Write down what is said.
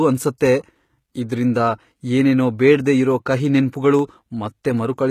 ಅನ್ಸತ್ತೆ.. ಇದ್ರಿಂದ ಏನೇನೋ ಬೇಡ್ದೇ ಇರೋ ಕಹಿ ನೆನ್ಪುಗಳು ಮತ್ತೆ